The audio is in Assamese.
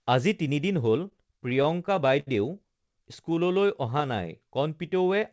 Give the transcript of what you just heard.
আজি তিনি দিন হল প্ৰিয়ংকা বাইদেউ স্কুললৈ অহা নাই কণপিতৌৱে